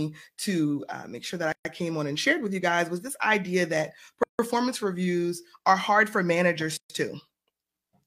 to uh, make sure that I came on and shared with you guys was this idea that performance reviews are hard for managers too.